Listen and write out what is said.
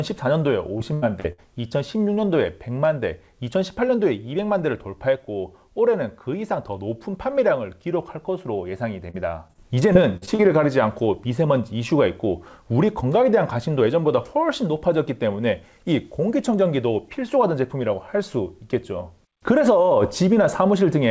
2014년도에 50만 대, 2016년도에 100만 대, 2018년도에 200만 대를 돌파했고 올해는 그 이상 더 높은 판매량을 기록할 것으로 예상이 됩니다. 이제는 시기를 가리지 않고 미세먼지 이슈가 있고 우리 건강에 대한 관심도 예전보다 훨씬 높아졌기 때문에 이 공기청정기도 필수가 된 제품이라고 할 수 있겠죠. 그래서 집이나 사무실 등에